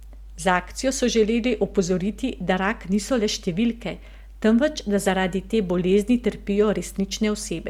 Z akcijo so želeli opozoriti, da rak niso le številke, temveč da zaradi te bolezni trpijo resnične osebe.